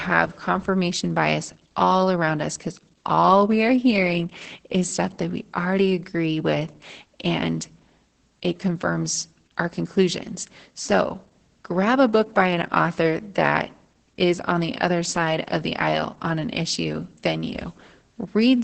have confirmation bias all around us cuz all we are hearing is stuff that we already agree with and it confirms our conclusions. So, grab a book by an author that is on the other side of the aisle on an issue than you. Read